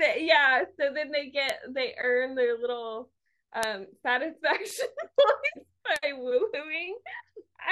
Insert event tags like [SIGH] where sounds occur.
day. Yeah, so then they get they earn their little um satisfaction [LAUGHS] points by woohooing. I'm